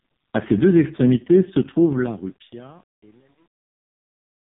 À ses deux extrémités se trouvent la rue Piat et l'allée du Père-Julien-Dhuit.